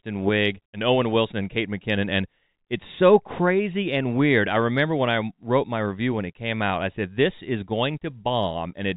Kristen Wiig and Owen Wilson and Kate McKinnon, and it's so crazy and weird. I remember when I wrote my review when it came out, I said this is going to bomb, and it